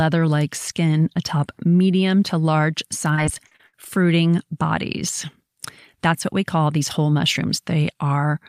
leather like skin atop medium to large size fruiting bodies. That's what we call these whole mushrooms. They are